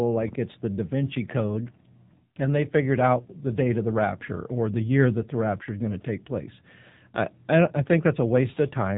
like it's the Da Vinci Code, and they figured out the date of the rapture or the year that the rapture is going to take place. I, I, I think that's a waste of time